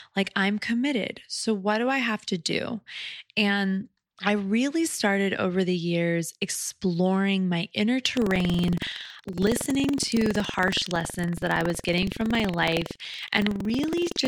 Like I'm committed. So what do I have to do? And I really started over the years exploring my inner terrain, listening to the harsh lessons that I was getting from my life, and really just